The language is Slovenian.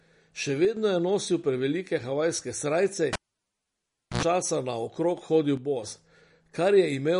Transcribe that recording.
Še vedno je nosil prevelike havajske srajce časa naokrog hodil bos, kar je imel